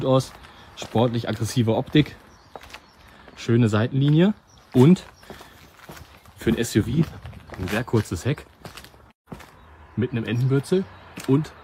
aus. Sportlich aggressive Optik, schöne Seitenlinie und für ein SUV ein sehr kurzes Heck mit einem Entenbürzel und